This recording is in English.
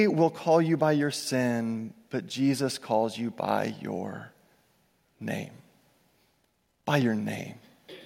will call you by your sin, but Jesus calls you by your name. By your name